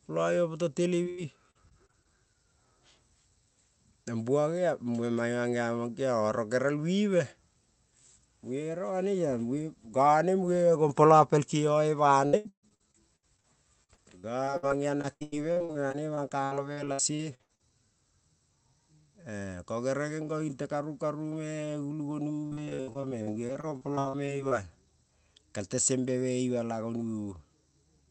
gopola ima poto televi bua ge-a moe mange mang-geama mang-geong oro gerel vive muge gere banoia muge nange muge gano muge gompola, ve pel kevave ga mang-geong na teve muge banoi bang kalome la se kogere geng-go ging-te karung karungme ulu gonuvube ogame muge gere gompolave me ima kel te sembe me ima la gonuvu.